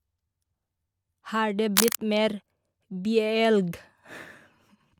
- Har det blitt mer "byelg"?